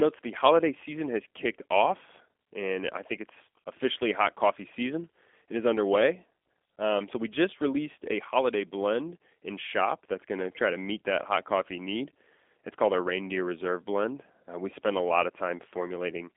notes, the holiday season has kicked off, and I think it's officially hot coffee season. It is underway. Um, so we just released a holiday blend in shop that's going to try to meet that hot coffee need. It's called our Reindeer Reserve Blend. Uh, we spent a lot of time formulating